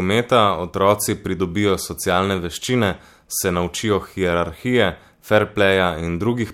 nogometa otroci pridobijo socialne veščine, se naučijo hierarhije, ferpleja in drugih